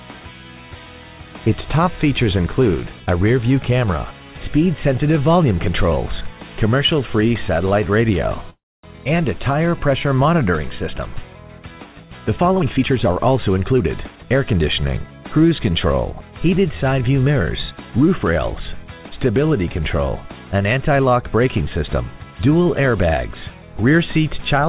Its top features include a rear-view camera, speed-sensitive volume controls, commercial-free satellite radio, and a tire pressure monitoring system. The following features are also included air conditioning, cruise control, heated side view mirrors, roof rails, stability control, an anti-lock braking system, dual airbags, rear seat